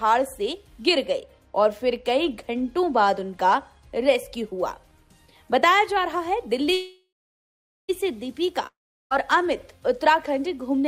पहाड़ से गिर गए और फिर कई घंटों बाद उनका रेस्क्यू हुआ बताया जा रहा है दिल्ली से दीपिका और अमित उत्तराखंड घूमने